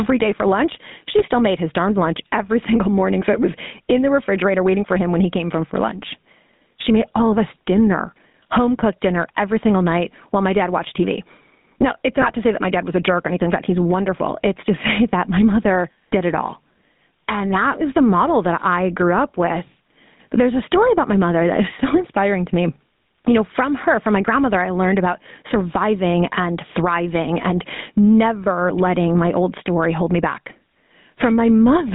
every day for lunch, she still made his darned lunch every single morning. So it was in the refrigerator waiting for him when he came from for lunch. She made all of us dinner, home cooked dinner every single night while my dad watched TV. Now, it's not to say that my dad was a jerk or anything like that. He's wonderful. It's to say that my mother did it all. And that is the model that I grew up with. But there's a story about my mother that is so inspiring to me you know, from her, from my grandmother, I learned about surviving and thriving and never letting my old story hold me back. From my mother,